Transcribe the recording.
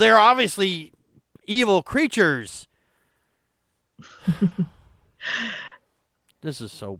they're obviously evil creatures. this is so